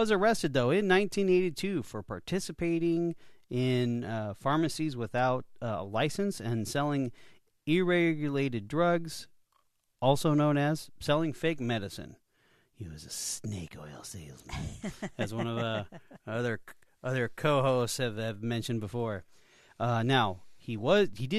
arrested, though, in 1982 for participating in uh, pharmacies without a license and selling irregulated drugs also known as selling fake medicine. He was a snake oil salesman, as one of uh, other other co-hosts have, have mentioned before. Uh, now he was he did